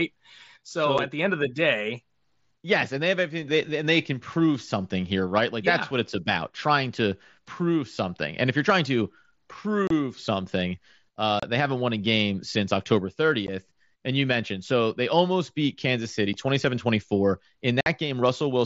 So, so at the end of the day, yes, and they have everything, they, and they can prove something here, right? Like yeah. that's what it's about, trying to prove something. And if you're trying to prove something, uh, they haven't won a game since October 30th. And you mentioned, so they almost beat Kansas City 27 24. In that game, Russell